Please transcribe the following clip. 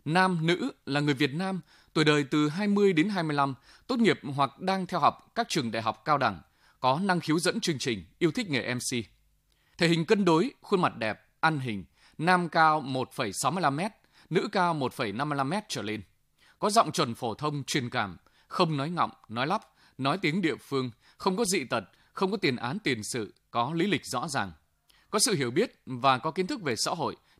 Nam, nữ là người Việt Nam, tuổi đời từ 20 đến 25, tốt nghiệp hoặc đang theo học các trường đại học cao đẳng, có năng khiếu dẫn chương trình, yêu thích nghề MC. Thể hình cân đối, khuôn mặt đẹp, ăn hình, nam cao 1,65m, nữ cao 1,55m trở lên. Có giọng chuẩn phổ thông, truyền cảm, không nói ngọng, nói lắp, nói tiếng địa phương, không có dị tật, không có tiền án tiền sự, có lý lịch rõ ràng. Có sự hiểu biết và có kiến thức về xã hội,